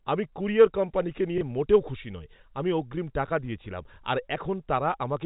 আমি ক্যুরিয়র কোম্পানিকে নিয়ে মোটেও খুশি নই। আমি অগ্রিম টাকা দিয়েছিলাম, আর এখন তারা আমাকে